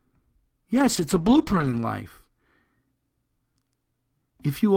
Yes, it's a blueprint in life. If you